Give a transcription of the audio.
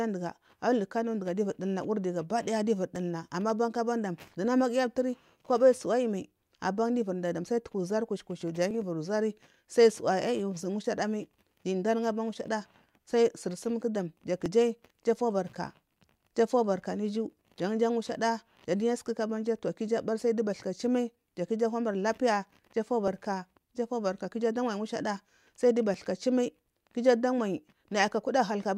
duga ali kano diya viri dulda wurdi gabadaya diyu vuri dulda ama bankuban daro dunamagu-ya amturi lagurbu asukwa yimal aban duyu iviri nda dam book sura sai uzari kushu kushu uvuri zari sayi sumayima mushadama ndarigaban sal sursumku dam jakijayi jafobarka jafobarka nuiju janja mushada jansukuku ki ijubari sal giyu bathuka chumal iyuhuwamur lapiya jafobarka jafobarka gudawanyi mushada sal diyu bathuka chumal kujudawanyi naya ku kuda halku